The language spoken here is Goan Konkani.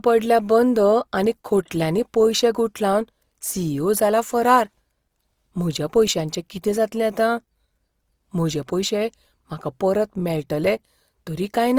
पडल्या बंद आनी खोटल्यांनी पयशे गुठलावन सी. ई. ओ. जाला फरार . म्हज्या पयशांचें कितें जातलें आतां? म्हजे पयशे म्हाका परत मेळटले तरी काय